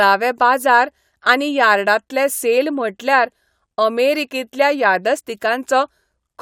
थळावे बाजार आनी यार्डांतले सेल म्हटल्यार अमेरिकेंतल्या यादस्तिकांचो